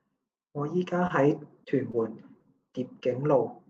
我依家喺屯門蝶景路